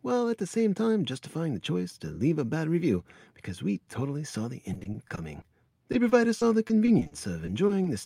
while at the same time justifying the choice to leave a bad review because we totally saw the ending coming. They provide us all the convenience of enjoying the